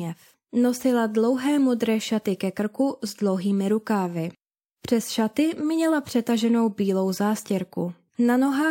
Nosila dlouhé modré šaty ke krku s dlouhými rukávy. Přes šaty měla přetaženou bílou zástěrku. Na nohách